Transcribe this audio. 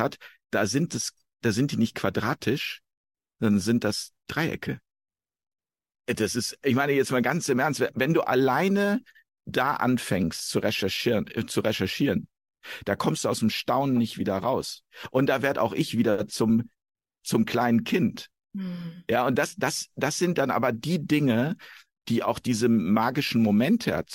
hat, da sind es, da sind die nicht quadratisch, sondern sind das Dreiecke. Das ist, ich meine jetzt mal ganz im Ernst, wenn du alleine da anfängst zu recherchieren, äh, zu recherchieren, da kommst du aus dem Staunen nicht wieder raus. Und da werd auch ich wieder zum zum kleinen Kind. Mhm. Ja, und das, das, das sind dann aber die Dinge, die auch diese magischen Momente